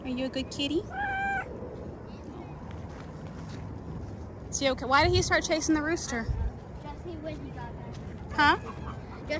Are you a good kitty? Is he okay? Why did he start chasing the rooster? Huh? Just